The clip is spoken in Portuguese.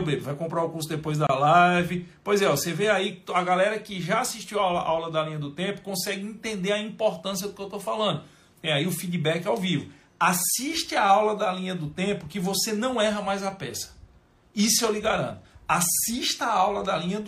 bebê. Vai comprar o curso depois da live. Pois é, ó, você vê aí a galera que já assistiu a aula, a aula da linha do tempo consegue entender a importância do que eu estou falando. Tem aí o feedback ao vivo. Assiste a aula da linha do tempo que você não erra mais a peça. Isso eu lhe garanto. Assista a aula da linha do